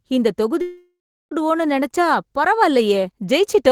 இந்த தொகுதில தோற்றுடுவோம்னு நினைச்சா பரவாயில்லையே, ஜெயிச்சிட்டோம்